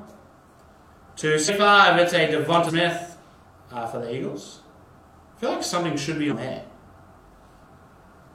To 75, it's a Devonta Smith uh, for the Eagles. I feel like something should be there.